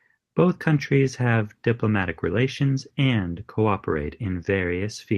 Both countries have diplomatic relations and cooperate in various